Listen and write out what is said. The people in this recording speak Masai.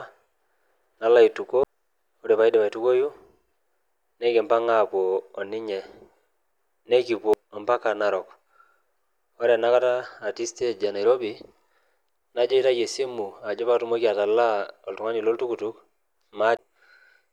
nalo aitukuo. ore pee aidip aitukuoyu, nikimpang' aapuo oninye. nikipuo mpaka narok. ore enakata atii stage e nairobi, najo aitayu esimu pee atumoki atalaa oltungani looltukutuk. maata